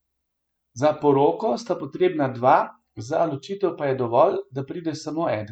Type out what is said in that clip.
Za poroko sta potrebna dva, za ločitev pa je dovolj, da pride samo